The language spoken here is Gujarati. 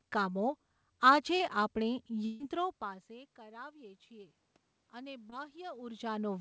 કામો, આજે આપણે, યંત્રો પાસે કરાવીએ છીએ, અને બાહ્ય ઉર્જાનો